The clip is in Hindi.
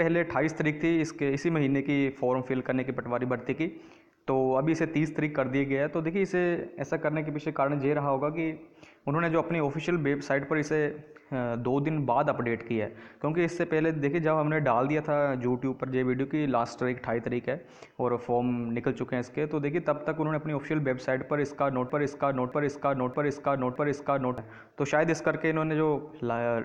पहले अट्ठाईस तारीख थी इसके इसी महीने की फॉर्म फिल करने की पटवारी भर्ती की तो अभी इसे तीस तारीख कर दिया गया है तो देखिए इसे ऐसा करने के पीछे कारण ये रहा होगा कि उन्होंने जो अपनी ऑफिशियल वेबसाइट पर इसे दो दिन बाद अपडेट किया है क्योंकि इससे पहले देखिए जब हमने डाल दिया था यूट्यूब पर ये वीडियो की लास्ट तारीख अठाई तारीख है और फॉर्म निकल चुके हैं इसके तो देखिए तब तक उन्होंने अपनी ऑफिशियल वेबसाइट पर इसका है तो शायद इस करके इन्होंने जो